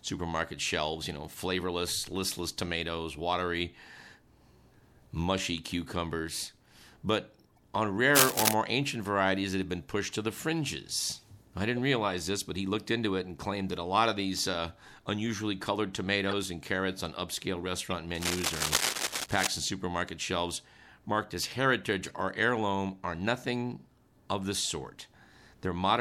supermarket shelves. You know, flavorless, listless tomatoes, watery, mushy cucumbers, but on rarer or more ancient varieties that have been pushed to the fringes. I didn't realize this, but he looked into it and claimed that a lot of these uh, unusually colored tomatoes and carrots on upscale restaurant menus or in packs and supermarket shelves marked as heritage or heirloom are nothing of the sort. They're modern